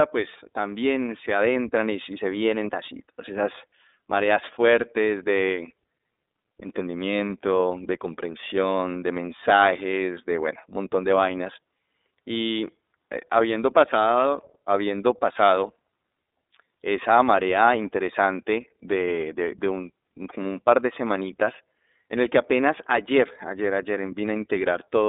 pues también se adentran y, se vienen tacitas esas mareas fuertes de entendimiento, de comprensión, de mensajes, de, bueno, un montón de vainas. Y eh, habiendo pasado, habiendo pasado esa marea interesante de, de, un, par de semanitas, en el que apenas ayer, ayer, ayer en Vine a Integrar todo